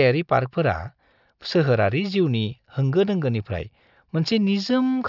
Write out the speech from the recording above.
पार्कफोरा सोहोरारि जिउनि होंगो-दोंगोनिफ्राय मोनसे निजोम